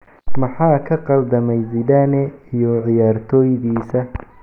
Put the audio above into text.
Maxaa ka khaldamay Zidane iyo ciyaartoydiisa?